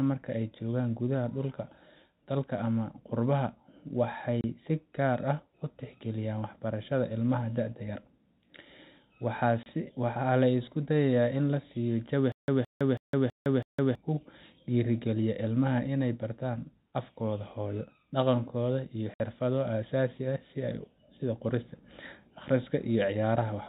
marka ay joogaan gudaha dalka ama qurbaha, waxay si gaar ah u tixgeliyaan waxbarashada ilmaha da'da yar. Waxaa la isku dayaa in la siiyo jawi oo ku dhiirrigeliya ilmaha inay bartaan afkooda hooyo, dhaqankooda iyo xirfado asaasi ah sida qorista, akhriska, iyo ciyaaraha